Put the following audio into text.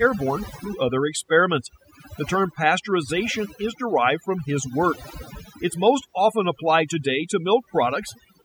airborne through other experiments. The term pasteurization is derived from his work. It's most often applied today to milk products